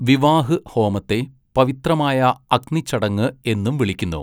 വിവാഹ് ഹോമത്തെ 'പവിത്രമായ അഗ്നി ചടങ്ങ്' എന്നും വിളിക്കുന്നു.